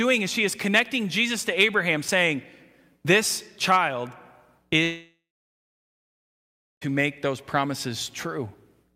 doing is she is connecting Jesus to Abraham, saying, This child is make those promises true.